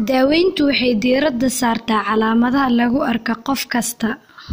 Daaweyntu waxay diiradda saartaa calaamadaha lagu arko qof kasta.